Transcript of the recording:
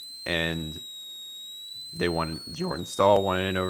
and they won. Jordan Staal won in